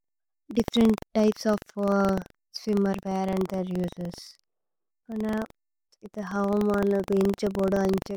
Different types of swimwear and their. Uses പോന്ന ഇഥേ ഹവമാനഗു ഇന്ഛേ ബോദു അന്ഛേ